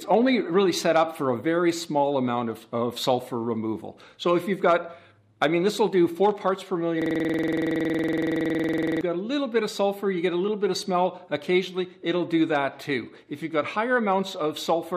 only really set up for a very small amount of, of sulfur removal. So if you've got, I mean, this will do four parts per million you've got a little bit of sulfur, you get a little bit of smell occasionally, it'll do that too. If you've got higher amounts of sulfur,